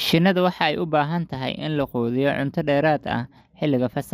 Shinnidu waxay u baahan tahay in la quudiyo cunto dheeraad ah xilliga